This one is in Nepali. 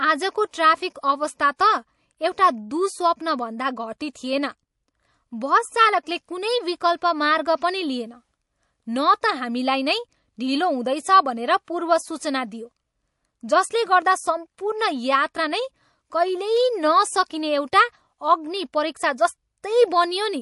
आजको ट्राफिक अवस्था त एउटा दुःस्वप्न भन्दा घटी थिएन। बस चालकले कुनै विकल्पमार्ग पनि लिएन न त हामीलाई नै ढिलो हुँदैछ भनेर पूर्वसूचना दियो, जसले गर्दा सम्पूर्ण यात्रा नै कहिल्यै नसकिने एउटा अग्निपरीक्षा जस्तै बनियो नि।